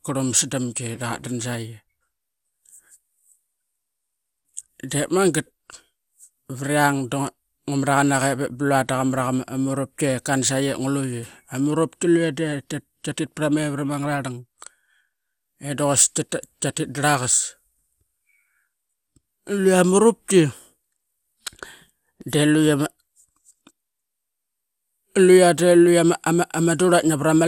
wamasdamgi daqa dansaqi manget priang dungua maraqanaqa ivep blua maqa ama murupki ip kansaqi ip nguluqi ama murupki luiya deqatit prama evaram a ngrarang eduquasik qiatit draqas. Luiya ama murupki deluiya ama de luiya ama. Turiak navara